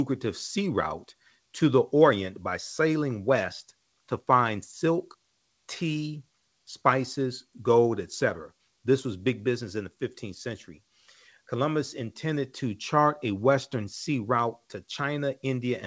lucrative sea route to the Orient by sailing west to find silk, tea, spices, gold, etc. This was big business in the 15th century. Columbus intended to chart a western sea route to China, India,